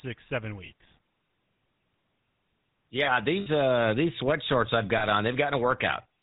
six, seven weeks? Yeah, these uh these shorts I've got on, they've gotten a workout.